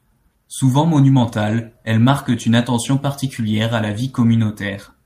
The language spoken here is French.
Souvent monumentales, elles marquent une attention particulière à la vie communautaire.